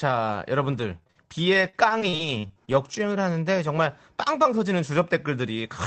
자 여러분들 비의 깡이 역주행을 하는데 정말 빵빵 터지는 주접 댓글들이 큰